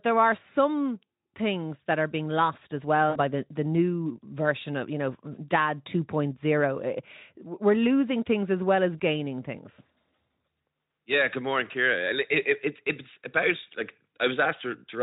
there are some things that are being lost as well by the, the new version of, you know, dad 2.0. Eh, we're losing things as well as gaining things. Yeah, good morning, Ciara. It, it, it, it's about like I was asked to, to